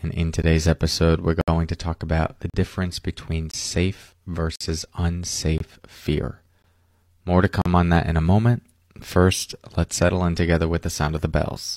and in today's episode, we're going to talk about the difference between safe versus unsafe fear. More to come on that in a moment. First, let's settle in together with the sound of the bells.